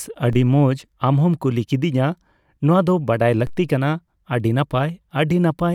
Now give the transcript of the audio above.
ᱟᱹᱰᱤ ᱢᱚᱡᱽ ᱟᱢᱦᱚᱢ ᱠᱩᱞᱤ ᱠᱤᱫᱤᱧᱟᱹ, ᱱᱚᱣᱟ ᱫᱚ ᱵᱟᱰᱟᱭ ᱞᱟᱠᱛᱤ ᱠᱟᱱᱟ᱾ ᱟᱹᱰᱤ ᱱᱟᱯᱟᱭ, ᱟᱹᱰᱤ ᱱᱟᱯᱟᱭ